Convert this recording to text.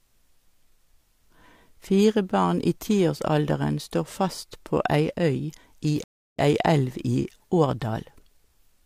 Fire barn i tiårsalderen står fast på ei øy i ei elv i Årdal.